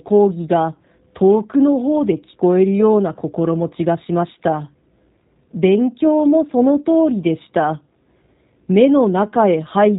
講義が遠くの方で聞こえるような心持ちがしました。勉強もその通りでした。目の中へ入